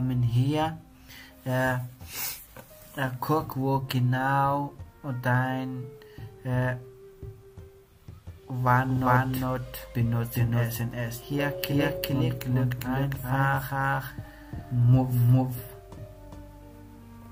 in here uh, uh, cook working now then uh, one not be notes and hier klickt und klickt einfach Move.